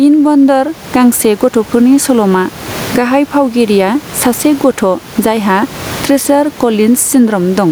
इन wonder, गांसे गथ'फोरनि सल'मा, गाहाय फावगिरिया सासे गथ' जायहा ट्रेचर क'लिन्स सिन्ड्र'म दं।